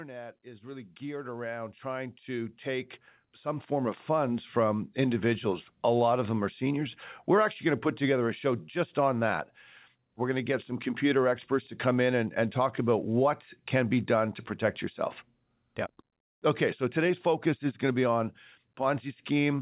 internet is really geared around trying to take some form of funds from individuals. A lot of them are seniors. We're actually going to put together a show just on that. We're going to get some computer experts to come in and, and talk about what can be done to protect yourself. Yep. Okay, so today's focus is going to be on Ponzi scheme